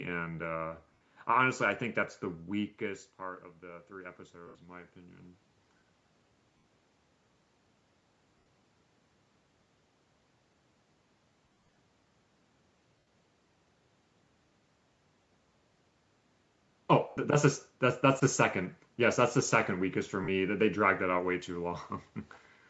and uh honestly, I think that's the weakest part of the three episodes, in my opinion. Oh, th- that's the that's that's the second. Yes, that's the second weakest for me. That they dragged that out way too long.